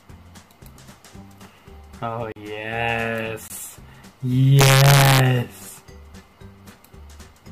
Oh, yes. Yes.